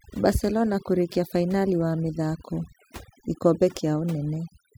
Barcelona kũrĩkia finali wa mĩthako gĩkombe kĩa ũnene